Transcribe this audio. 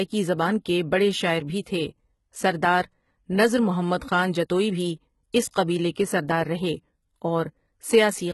سرائیکی زبان کے بڑے شاعر بھی تھے سردار نذر محمد خاں جتوئی بھی اس قبیلے کے سردار رہے اور سیاسی